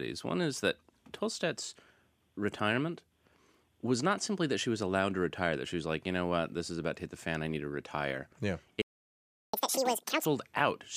One is that Tolstedt's retirement was not simply that she was allowed to retire, that she was like, you know what, this is about to hit the fan, I need to retire. Yeah. It's that she was counseled out. She